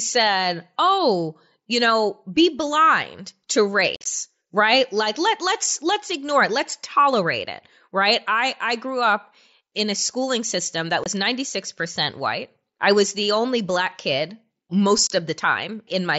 said, oh, you know, be blind to race, right? Like let let's let's ignore it, let's tolerate it, right? I I grew up in a schooling system that was ninety six percent white. I was the only black kid most of the time in my